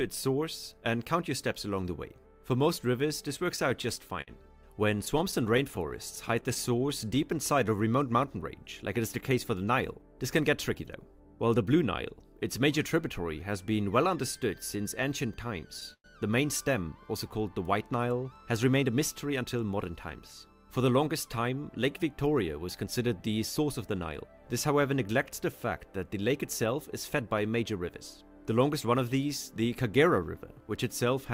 its source, and count your steps along the way. For most rivers, this works out just fine. When swamps and rainforests hide the source deep inside a remote mountain range, like it is the case for the Nile, this can get tricky though. While the Blue Nile, its major tributary, has been well understood since ancient times, the main stem, also called the White Nile, has remained a mystery until modern times. For the longest time, Lake Victoria was considered the source of the Nile. This however neglects the fact that the lake itself is fed by major rivers. The longest one of these, the Kagera River, which itself